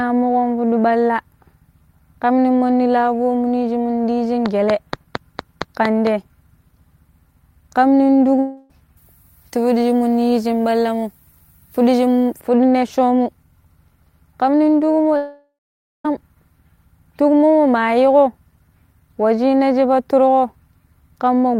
anƙo kuɗu balla kam nin mandi lau ɓomuni shi mun dishi gelle kan dei kan nim dugumu ti pidi shi muni yishi balla mo fudishin fudu nessho mu kam nin turbo turbo mo ma yiƙo wa shina shin peturo kam man